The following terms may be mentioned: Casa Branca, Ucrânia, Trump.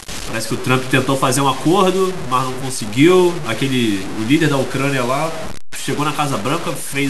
Parece que o Trump tentou fazer um acordo, mas não conseguiu. Aquele, o líder da Ucrânia lá chegou na Casa Branca, fez